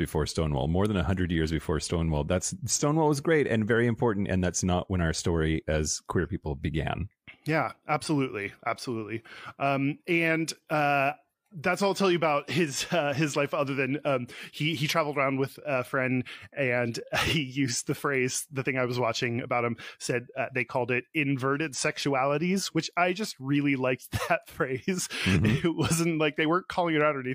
before Stonewall, more than a hundred years before Stonewall. That's Stonewall was great and very important, and that's not when our story as queer people began. Yeah, absolutely, absolutely. Um, and uh, that's all I'll tell you about his uh, his life. Other than um, he he traveled around with a friend, and he used the phrase. The thing I was watching about him said uh, they called it inverted sexualities, which I just really liked that phrase. Mm-hmm. It wasn't like they weren't calling it out or anything.